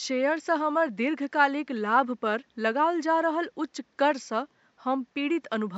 शेयरसँ हमर दीर्घकालिक लाभपर लगाओल जा रहल उच्च करसँ हम पीड़ित अनुभव